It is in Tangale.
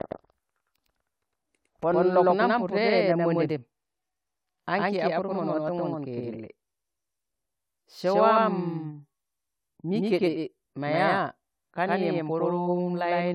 Pọn nlọk nam Pụrte na mondem, aṇki a Pụrụm mọn watuṇgọn ki yilli, Sẹ waam mi keɗe ma ya kan yimb Pụrụm